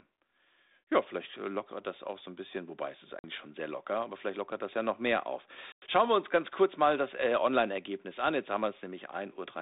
ja, vielleicht äh, lockert das auch so ein bisschen, wobei es ist eigentlich schon sehr locker, aber vielleicht lockert das ja noch mehr auf. Schauen wir uns ganz kurz mal das äh, Online-Ergebnis an. Jetzt haben wir es nämlich